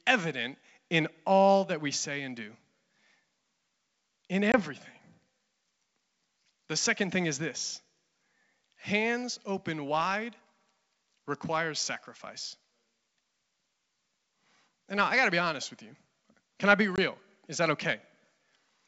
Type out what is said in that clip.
evident in all that we say and do, in everything. The second thing is this hands open wide requires sacrifice. And now I got to be honest with you. Can I be real? Is that okay?